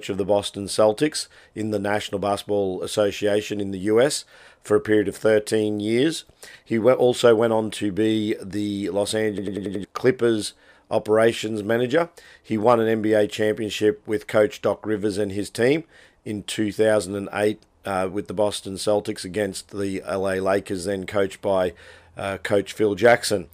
of the Boston Celtics in the National Basketball Association in the US for a period of 13 years. He also went on to be the Los Angeles Clippers operations manager. He won an NBA championship with coach Doc Rivers and his team in 2008 uh, with the Boston Celtics against the LA Lakers, then coached by uh, coach Phil Jackson